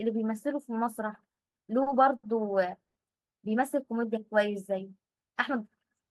اللي بيمثلوا في المسرح له برضو بيمثل كوميديا كويس زي احمد